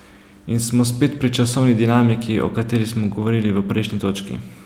In smo spet pri časovni dinamiki, o kateri smo govorili v prejšnji točki.